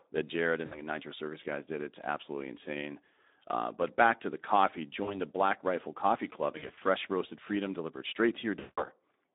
that Jared and Nitro Circus guys did. It's absolutely insane. Uh, but back to the coffee. Join the Black Rifle Coffee Club and get fresh roasted freedom delivered straight to your door.